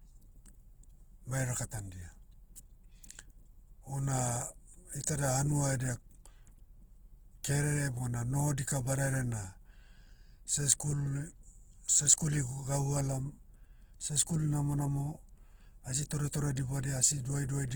bae rakatandia. Una, iteda hanua edia, kerere bona noho dika badaherea na, seh skul- seh skuli gahuala, seh skul namonamo, asi toretore dibadia asi duaiduai